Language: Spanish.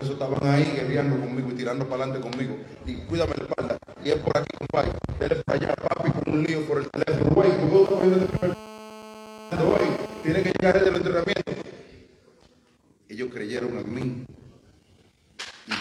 eso estaban ahí guerreando conmigo y tirando para adelante conmigo. Y cuídame la espalda. Y es por aquí, compadre. él para allá, papi, con un lío por el teléfono. Este Tiene que llegar de el entrenamiento. Ellos creyeron en mí. Y